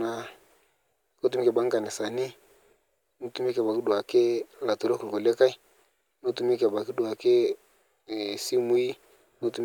ketumeki abaki nkanisani, netumeki abaki duake laturok kulikai, netumeki abaki duake iisimui, netumeki